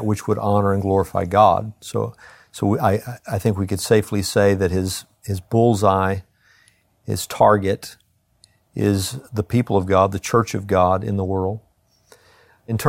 which would honor and glorify God. So so I I think we could safely say that his his bullseye, his target, is the people of God, the church of God in the world. In